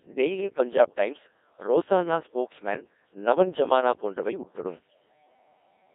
Daily Punjab times, Rozana spokesman, Nawan Zamana போன்றவை உட்படும்.